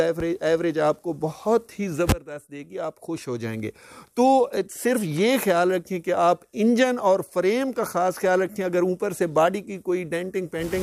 average average आपको बहुत ही ज़बरदस्त देगी आप खुश हो जाएंगे तो सिर्फ ये ख्याल रखें कि आप इंजन और फ्रेम का ख़ास ख्याल रखें अगर ऊपर से बॉडी की कोई डेंटिंग पेंटिंग